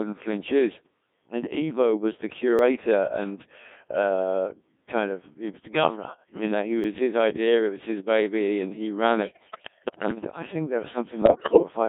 and Flinch is. And Evo was the curator and uh, kind of, he was the governor. Mm. You know, he, it was his idea, it was his baby, and he ran it. And I think there were something like four or